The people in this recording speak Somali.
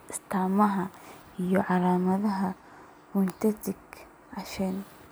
astaamaha iyo calaamadaha Brachydactyly A shan?